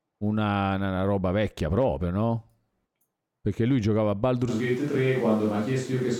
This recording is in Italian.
una, una roba vecchia proprio, no? perché lui giocava a Baldur's Gate 3 quando mi ha chiesto io che